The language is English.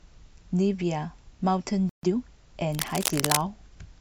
Nivea Mountain Dew and Hai Di Lao